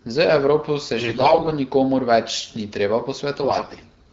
Z Evropo se že dolgo nikomur več ni treba posvetovati.